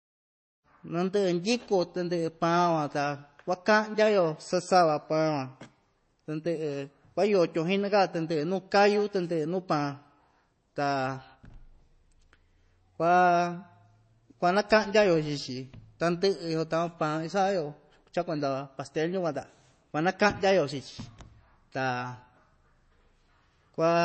nu ndɨꞌɨ ndyiko tɨndɨꞌɨ paan van ta kukaꞌndya‑yo sasava paan van tundɨꞌɨ kuayotyon hinaka‑yo tɨndɨꞌɨ nuu kayu tɨndɨꞌɨ nuu paa ta kua kuanakaꞌndya‑yo chii‑chi tandɨꞌɨ iso taꞌan paa isaꞌa‑yo cha kuenda pastel yukuan ta kuanakaꞌya‑yo chii‑chi ta kua